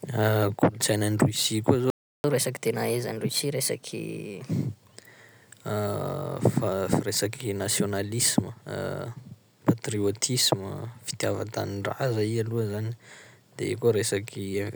Kolontsaina any Russie koa zao resaky tena ahaiza an'i Russie resaky fa- firesaky nationalisme, patriotisme an, fitiava-tanindraza iha aloha zany, de eo koa resaky